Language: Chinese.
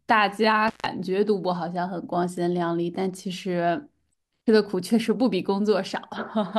大家感觉读博好像很光鲜亮丽，但其实吃的苦确实不比工作少。